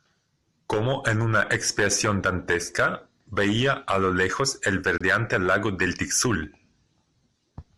como en una expiación dantesca, veía a lo lejos el verdeante lago del Tixul ,